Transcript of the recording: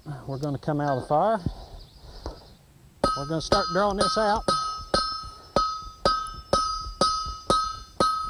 we're going to come out of the fire. We're going to start drawing this out.